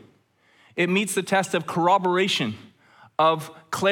It meets the test of corroboration, of clarity,